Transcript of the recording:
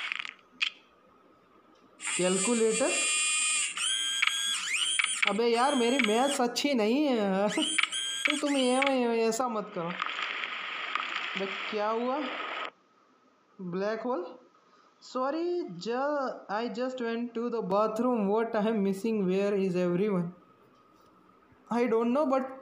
calculator अबे यार मेरी मैथ्स अच्छी नहीं है तो तुम ये ऐसा मत करो अबे क्या हुआ ब्लैक होल सॉरी ज I just went to the bathroom what I am missing where is everyone I don't know but